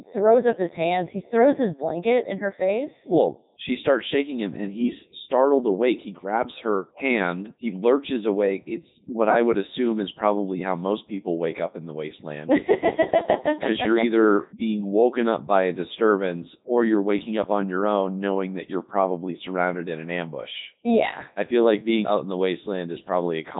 throws up his hands, he throws his blanket in her face. Well, she starts shaking him and he's startled awake. He grabs her hand. He lurches awake. It's what I would assume is probably how most people wake up in the wasteland. Because you're either being woken up by a disturbance or you're waking up on your own knowing that you're probably surrounded in an ambush. Yeah. I feel like being out in the wasteland is probably a